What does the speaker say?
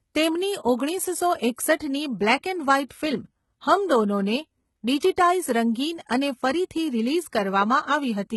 તેમની ઓગણીસસો એકસઠની બ્લેક એન્ડ વ્હાઈટ ફિલ્મ હમ દોનોને ડિજિટાઈઝ, રંગીન અને ફરીથી રિલીઝ કરવામાં આવી હતી.